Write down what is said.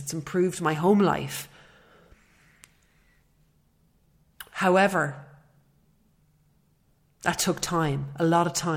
it's improved my home life however that took time, a lot of time,